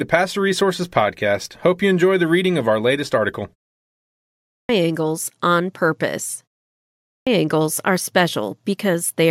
the Pastor Resources Podcast. Hope you enjoy the reading of our latest article. Triangles on Purpose. Triangles are special because they